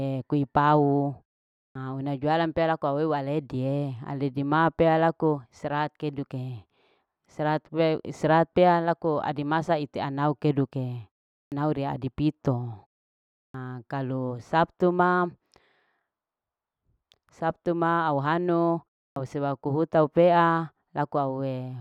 kui pao una jualan laku au ue aledie aledi ma pea laku istirahat keduke istirahat pea laku idi masa laku ana au keduke nau ria adipito ha kalu sabtu ma. sabtu ma au hanu au sewa kuhuta au pea laku au